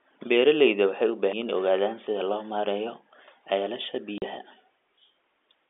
Beeralayda waxay u baahan yihiin inay ogaadaan sida loo maareeyo ceelasha biyaha.